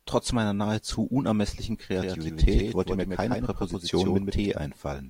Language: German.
Trotz meiner nahezu unermesslichen Kreativität wollte mir keine Präposition mit T einfallen.